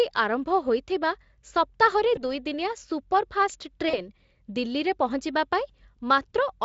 ଆରମ୍ଭ ହୋଇଥିବା ସପ୍ତାହରେ ଦୁଇଦିନିଆ ସୁପର୍‌ଫାଷ୍ଟ୍ ଟ୍ରେନ୍ ଦିଲ୍ଲୀରେ ପହଞ୍ଚିବା ପାଇଁ ମାତ୍ର